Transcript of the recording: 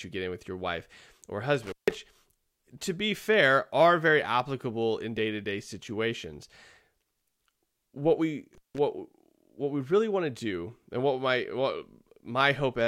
you get in with your wife or husband, which to be fair are very applicable in day-to-day situations. What we what what we really want to do, and what my what my hope